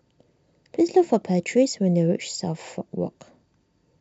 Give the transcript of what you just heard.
please look for Patrice when you reach Suffolk Walk